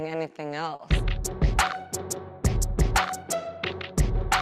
anything else.